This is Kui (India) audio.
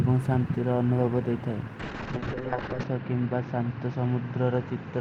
ଏବଂ ସଂତୀର ଅନୁଭଵ ଦେତେ ହୈଂ। ଜେ ପରି ଆକାଶା କେଂବା ସଂତ ସମୁଦ୍ର ଔର ଚିତ୍ର